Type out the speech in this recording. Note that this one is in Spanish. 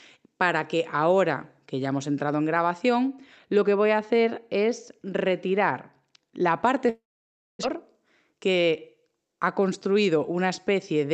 para que ahora que ya hemos entrado en grabación, lo que voy a hacer es retirar la parte que ha construido una especie